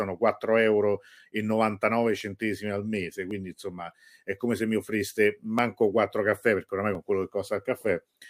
sono 4,99 euro al mese, quindi insomma è come se mi offriste manco 4 caffè perché oramai con quello che costa il caffè, ma